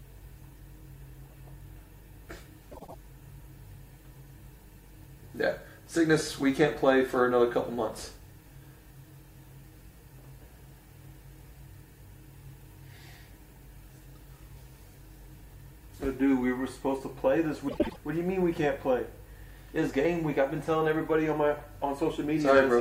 Yeah. Cygnus, we can't play for another couple months. Dude, we were supposed to play this week. What do you mean we can't play? It's game week. I've been telling everybody on my on social media Sorry, it's bro.